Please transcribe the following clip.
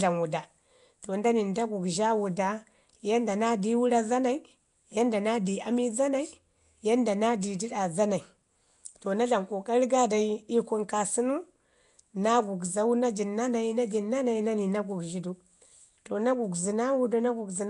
dlam wuda to nda nai nda gugza wuda yanda na di wura zanai, yanda naa di ami zanai, yanda naa di daɗa zanai, to na dlam ƙoƙari dai ii kunu kasənu naa gugzau, na jin nanai na jin naa nai na ni naa gugzhi du. To na gugzu naa wuda na gugzu